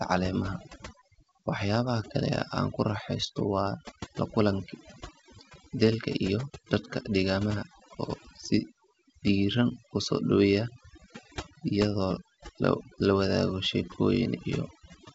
caleemaha. Waxyaabaha kale ee aan ku raaxaysto waa la kulanka ehelka iyo dadka deegaanka oo si diirran ku soo dhoweeya iyadoo la wadaago sheekooyin iyo